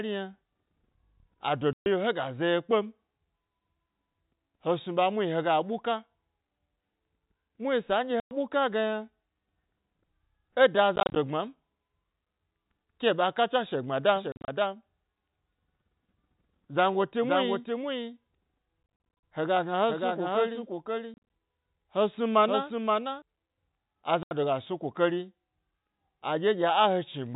yna a dodo yilo hega zo ye kpen he snu ɓa mu hni hega ɓuka muhni sa nɗye buka ge yna e da azado gbmam, ke e ɓa ka tswashe gbmada m, zangoli, muhni hega gna he snu ku kari he snu mana azado ga snu kukari, aɗye ɗye a he chnigbada